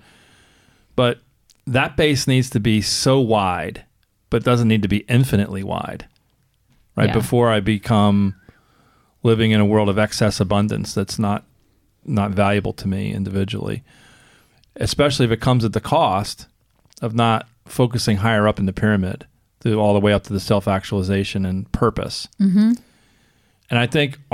But that base needs to be so wide, but doesn't need to be infinitely wide, right? Yeah. Before I become living in a world of excess abundance that's not not valuable to me individually, especially if it comes at the cost of not focusing higher up in the pyramid, to all the way up to the self actualization and purpose. Mm-hmm. And I think